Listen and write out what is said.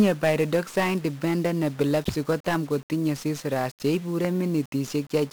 pyridoxine dependent epilepsy kotam kotinye seizures cheibure minitisiek chechang'